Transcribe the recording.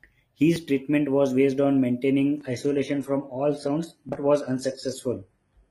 His treatment was based on maintaining isolation from all sounds, but was unsuccessful.